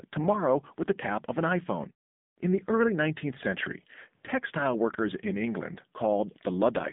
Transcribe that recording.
tomorrow with the tap of an iPhone. In the early 19th century, textile workers in England, called the Luddites,